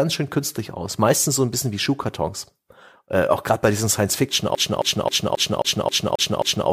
ganz schön künstlich aus. Meistens so ein bisschen wie Schuhkartons äh, auch gerade bei diesen Science-Fiction-Aufbauspielen,